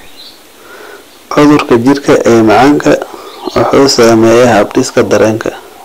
Cudurka jirka ee macanka wuxuu saameeyaa habdhiska dareenka.